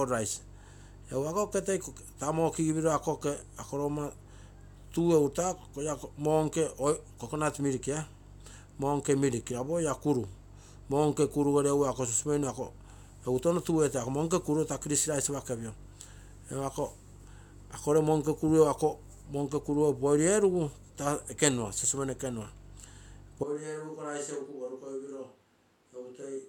lorurogo taa moo toi kigipe, taa moo nke milk ere toi boil erugu iko rice iko porukiro egu